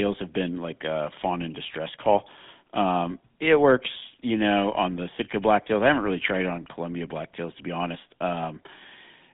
have been like a fawn and distress call. Um, it works, you know, on the Sitka blacktails. I haven't really tried on Columbia blacktails to be honest. Um,